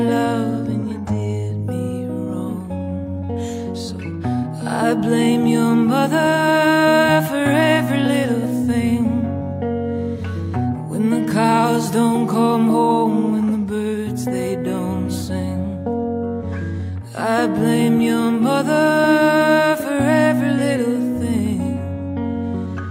love, and you did me wrong. So I blame your mother. don't sing. I blame your mother.